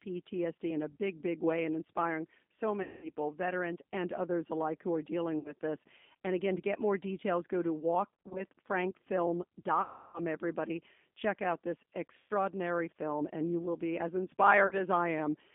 PTSD in a big, big way and inspiring so many people, veterans and others alike, who are dealing with this. And again, to get more details, go to walkwithfrankfilm.com. Everybody, check out this extraordinary film, and you will be as inspired as I am